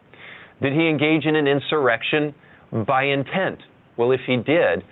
Did he engage in an insurrection by intent? Well, if he did,